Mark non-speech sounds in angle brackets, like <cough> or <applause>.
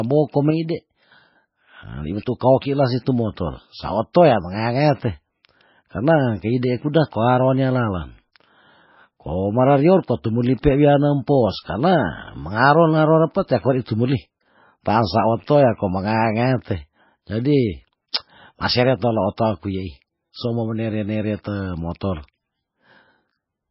bo komeide ha liwetu ka oki la si tu motor sa oto ya mengea ngea te karna kei de kuda kwa aronelalan ko mara rior kwa tu molipe <noise> wian nempos karna mengaron ngaron repet ya kori tu muli taan sa oto ya ko mengea ngea te jadi <unintelligible> maseret dola oto aku yei somo menere nere te motor